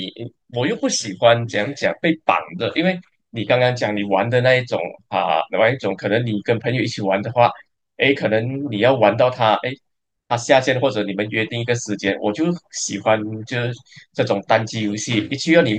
我又不喜欢讲讲被绑的，因为你刚刚讲你玩的那一种啊，玩一种可能你跟朋友一起玩的话，诶，可能你要玩到他，诶，他下线或者你们约定一个时间，我就喜欢就是这种单机游戏，一去到里